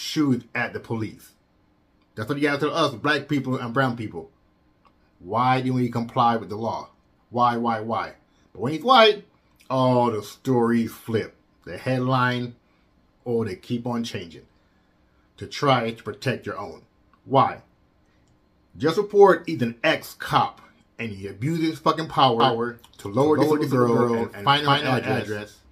shoot at the police. That's what you gotta tell us, black people and brown people. Why do we comply with the law? Why, why, why? But when he's white, all the stories flip. The headline, or oh, they keep on changing to try to protect your own. Why? Just report he's an ex-cop and he abuses fucking power to lower this little girl and find her address